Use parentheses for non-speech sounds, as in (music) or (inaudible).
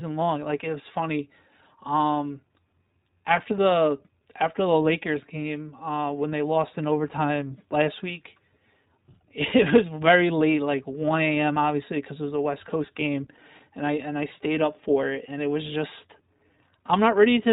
long. Like it was funny um after the after the Lakers game uh when they lost in overtime last week (laughs) it was very late, like 1 a.m. obviously because it was a West Coast game, and I and I stayed up for it, and it was just I'm not ready to